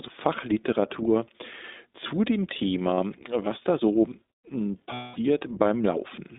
also Fachliteratur zu dem Thema, was da so hm, passiert beim Laufen.